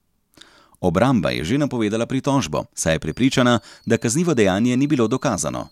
Obramba je že napovedala pritožbo, saj je prepričana, da kaznivo dejanje ni bilo dokazano.